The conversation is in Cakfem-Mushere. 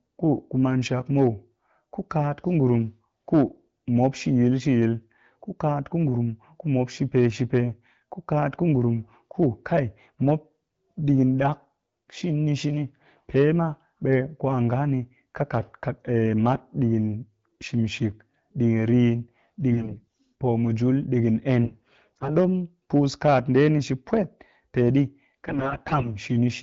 ku ku man shak muw, ku kaat ku ngurum ku mop shi yil shi yil, ku kaat ku ngurum ku mop shi pe shi pe, ku kaat ku ngurum ku kai mop digin ɗak shini shini, pee ma ɓe kwa nga ni ka kat eh mat ɗigin shim shik, ɗigin rin, ɗigin po mujul, ɗigin en a ɗom puus kaat ndee ni pwet peɗi ƙɨ nna tam shini